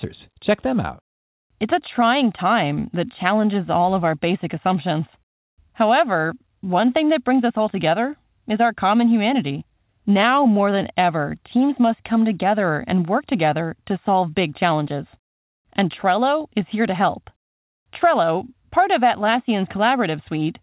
Check them out. It's a trying time that challenges all of our basic assumptions. However, one thing that brings us all together is our common humanity. Now more than ever, teams must come together and work together to solve big challenges. And Trello is here to help. Trello, part of Atlassian's collaborative suite,